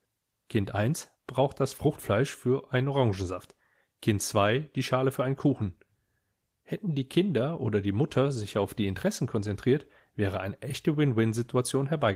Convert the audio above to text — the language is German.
Kind 1 braucht das Fruchtfleisch für einen Orangensaft, Kind 2 die Schale für einen Kuchen, Hätten die Kinder oder die Mutter sich auf die Interessen konzentriert, wäre eine echte Win-Win-Situation